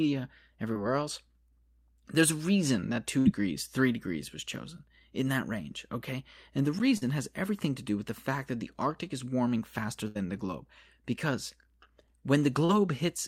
media everywhere else. There's a reason that 2 degrees, 3 degrees was chosen in that range, okay? And the reason has everything to do with the fact that the Arctic is warming faster than the globe. Because when the globe hits